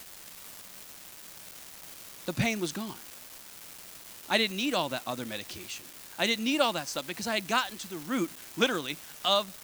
The pain was gone. I didn't need all that other medication. I didn't need all that stuff because I had gotten to the root, literally, of